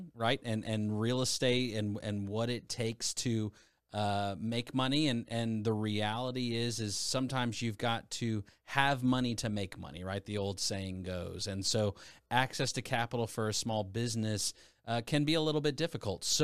right? And and real estate and and what it takes to uh, make money and and the reality is is sometimes you've got to have money to make money right the old saying goes and so access to capital for a small business uh, can be a little bit difficult